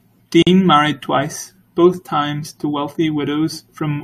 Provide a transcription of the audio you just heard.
Deane married twice, both times to wealthy widows from